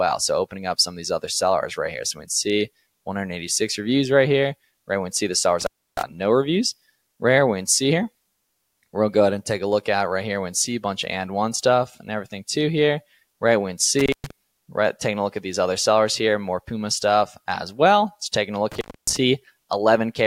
well. So opening up some of these other sellers right here. So we can see 186 reviews right here. Right, we can see the sellers got no reviews. Rare, we can see here we're going to go ahead and take a look at right here. we C, see a bunch of AND1 stuff and everything too here. Right, we C, see. Right, taking a look at these other sellers here, more Puma stuff as well. It's taking a look see 11K